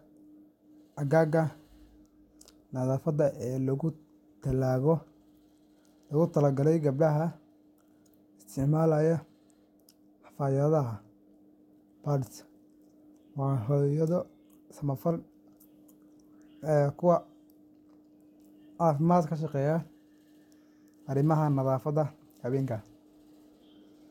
caagaga nadaafadda ee loogu talagalay gabdhaha isticmaalaya xafaayadaha pads waa hay’ado samafal iyo kuwa caafimaad ee ka shaqeeya arrimaha nadaafadda haweenka.